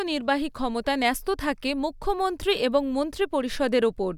নির্বাহী ক্ষমতা ন্যস্ত থাকে মুখ্যমন্ত্রী এবং মন্ত্রীপরিষদের ওপর।